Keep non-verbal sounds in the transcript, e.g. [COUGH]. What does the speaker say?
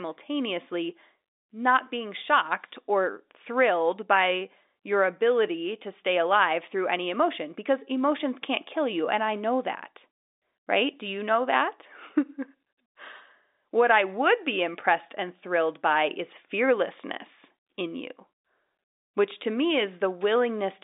simultaneously not being shocked or thrilled by your ability to stay alive through any emotion because emotions can't kill you. And I know that, right? Do you know that? [LAUGHS] What I would be impressed and thrilled by is fearlessness in you, which to me is the willingness